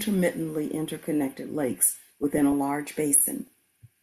intermittently interconnected lakes within a large basin.